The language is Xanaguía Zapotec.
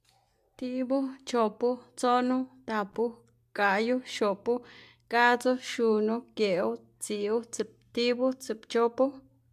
tibu, chopu, tsonu, tapu, gaꞌyu, xopu, gadzu, xunu, geꞌwu, tsiꞌwu, tsiꞌptibu, tsiꞌpchopu.